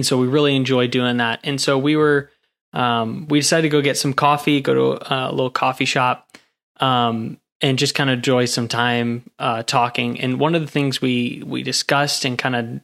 so we really enjoy doing that. And so we were, um, we decided to go get some coffee, go to a little coffee shop, um, and just kind of enjoy some time uh, talking. And one of the things we we discussed and kind of